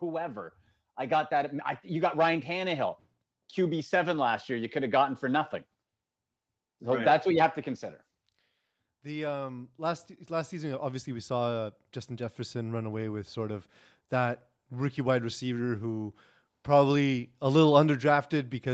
whoever. I got that. I, you got Ryan Tannehill, QB seven last year. You could have gotten for nothing. So right. that's what you have to consider. The um, last last season, obviously, we saw uh, Justin Jefferson run away with sort of that rookie wide receiver who probably a little underdrafted because